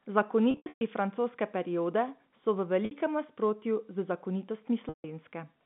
Zakonitosti francoske periode so v velikem nasprotju z zakonitostmi slovenske.